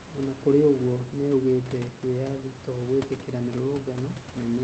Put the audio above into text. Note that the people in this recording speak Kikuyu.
O na kũrĩ ũguo, niaugiite wiyathi to gwitikiria mirurungano na